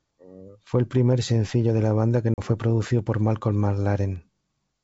Fue el primer sencillo de la banda que no fue producido por Malcolm McLaren.